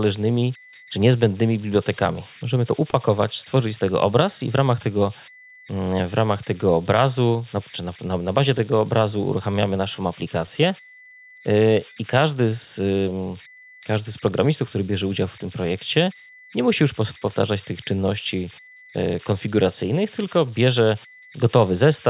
zależnymi czy niezbędnymi bibliotekami. Możemy to upakować, stworzyć z tego obraz i w ramach tego, mm, w ramach tego obrazu, na, czy na, na, na bazie tego obrazu uruchamiamy naszą aplikację. Y, I każdy z, każdy z programistów, który bierze udział w tym projekcie, nie musi już powtarzać tych czynności y, konfiguracyjnych, tylko bierze gotowy zestaw,